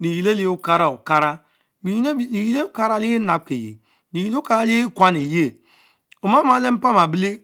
liyiel elich Okara Okara Ungiel Okara le nabkizie, Liyiel akara le kwan lepen omamah le mpam abi